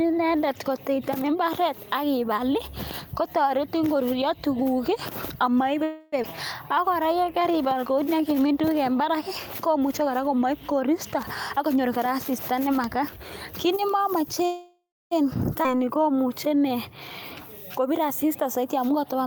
tariti piik koruryo tuguuk akomuchiii kopir asista